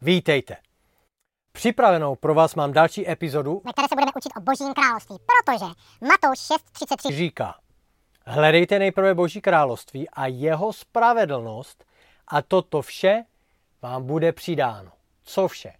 Vítejte. Připravenou pro vás mám další epizodu, ve které se budeme učit o božím království, protože Matouš 6.33 říká Hledejte nejprve boží království a jeho spravedlnost a toto vše vám bude přidáno. Co vše?